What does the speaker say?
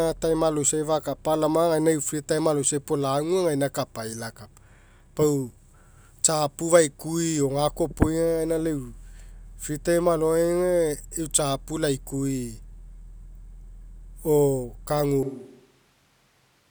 aga time aloisai puo lagu aga gaina kapai lakapai pau tsiapu faikui kopogai aga lau eu free time alogai aga ei tsiapu lai kui o kagu